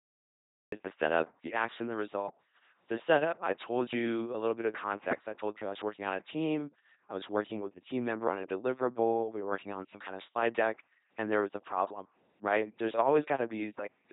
the setup, the action, the result. The setup, I told you a little bit of context. I told you I was working on a team. I was working with a team member on a deliverable. We were working on some kind of slide deck, and there was a problem, right? There's always got to be like,